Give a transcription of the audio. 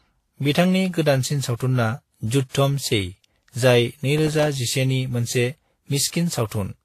बिथांनि गोदानसिन सावथुनआ युद्धम सेई, जाय 2011 नि मोनसे मिस्किन सावथुन।